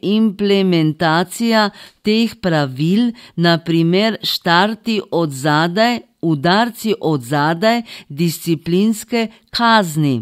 implementacija teh pravil, na primer štarti od zadaj, udarci od zadaj, disciplinske kazni